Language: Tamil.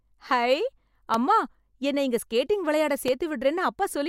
ஹை... அம்மா, என்னை இங்க ஸ்கேட்டிங் விளையாட சேர்த்துவிடுறேன்னு அப்பா